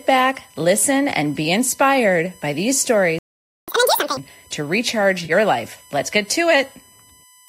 back, listen, and be inspired by these stories, and then do something to recharge your life. Let's get to it.